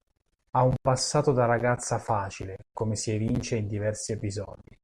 Ha un passato da ragazza "facile" come si evince in diversi episodi.